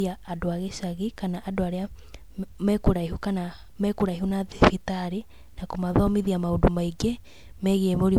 andũ a gĩcagi kana andũ arĩa mekũraihu kana mekũraihu na thibitarĩ, na kũmathomithia maũndũ maingĩ megiĩ mũrimũ